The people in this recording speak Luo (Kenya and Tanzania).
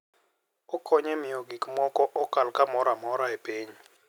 Okonyo e miyo gik moko okal kamoro amora e piny.